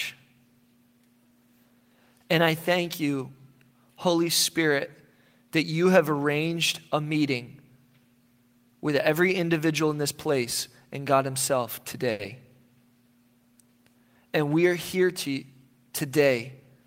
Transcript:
And I thank you, Holy Spirit, that you have arranged a meeting with every individual in this place and God Himself today. And we are here to, today